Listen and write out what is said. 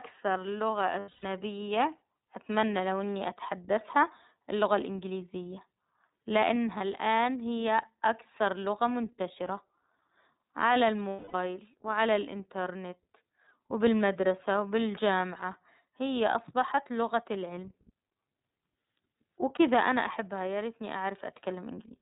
أكثر لغة أجنبية أتمنى لو إني أتحدثها اللغة الإنجليزية، لإنها الآن هي أكثر لغة منتشرة، على الموبايل وعلى الانترنت وبالمدرسة وبالجامعة، هي أصبحت لغة العلم، وكذا أنا أحبها يا ريتني أعرف أتكلم إنجليزي.